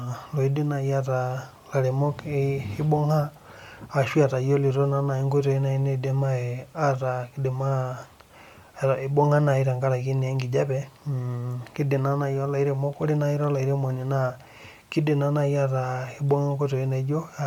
loidim naaji ataa lairemok kibooo naa ashu etayiolito naa naai ikoitoi naidim ataa kaidim aa ibunga naai tenkaraki enkijape, keidim naaji ilairemok, ore naai Ira olairemoni naa keidim naai ataa kibunga nkoitoi anaa